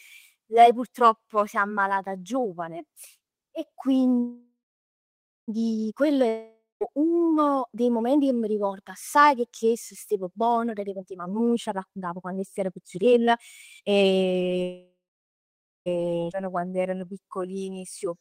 lei purtroppo si è ammalata giovane. E quindi quello è uno dei momenti che mi ricordo assaje, pecchè ess stev bona, rirev insieme a nuje, c'arracuntav 'e quann ess era picirell. 'E facevn quann erano piccolini iss 'o